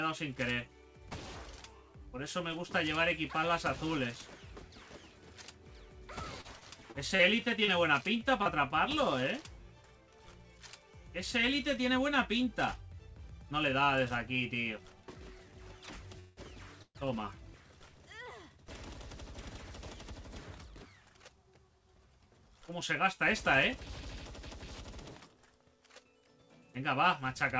he dado sin querer. Por eso me gusta llevar equipalas azules. Ese élite tiene buena pinta para atraparlo, ¿eh? Ese élite tiene buena pinta. No le da desde aquí, tío. Toma. ¿Cómo se gasta esta, eh? Venga, va, machacador